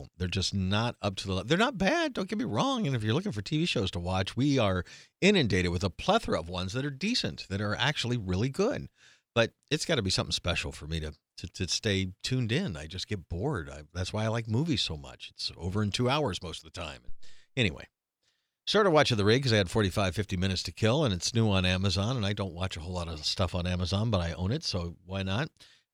They're just not up to the They're not bad, don't get me wrong. And if you're looking for TV shows to watch, we are inundated with a plethora of ones that are decent, that are actually really good. But it's got to be something special for me to, to, to stay tuned in. I just get bored. I, that's why I like movies so much. It's over in two hours most of the time. Anyway, started watching The Rig because I had 45, 50 minutes to kill, and it's new on Amazon. And I don't watch a whole lot of stuff on Amazon, but I own it, so why not?